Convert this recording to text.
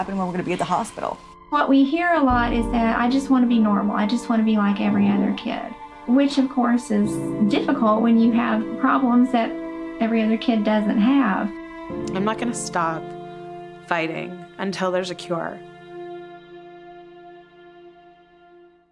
when we're going to be at the hospital. What we hear a lot is that I just want to be normal. I just want to be like every other kid, which, of course, is difficult when you have problems that every other kid doesn't have. I'm not going to stop fighting until there's a cure.